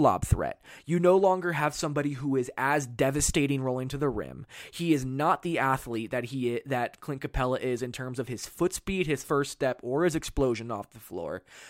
lob threat. You no longer have somebody who is as devastating rolling to the rim. He is not the athlete that he that Clint Capela is in terms of his foot speed, his first step, or his explosion off the floor.